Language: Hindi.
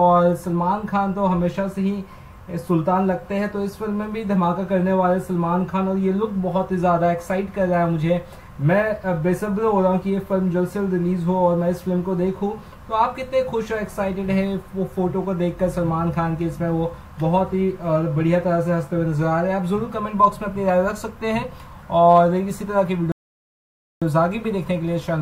और सलमान खान तो हमेशा से ही सुल्तान लगते हैं तो इस फिल्म में भी धमाका करने वाले सलमान खान और ये लुक बहुत ही ज़्यादा एक्साइट कर रहा है मुझे मैं बेसब्र हो रहा हूँ कि ये फिल्म जल्द से जल्द रिलीज़ हो और मैं इस फिल्म को देखूँ तो आप कितने खुश और एक्साइटेड हैं वो फ़ोटो को देखकर सलमान खान की इसमें वो बहुत ही बढ़िया तरह से हंसते हुए नजर आ रहे हैं आप ज़रूर कमेंट बॉक्स में अपनी राय रख सकते हैं और इसी तरह की वीडियोज़ आगे भी देखने के लिए चैनल